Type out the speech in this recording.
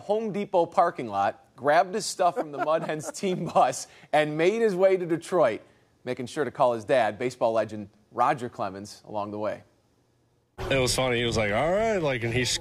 Home Depot parking lot, grabbed his stuff from the Mud Hens team bus, and made his way to Detroit, making sure to call his dad, baseball legend Roger Clemens, along the way. It was funny. He was like, all right, like, and he's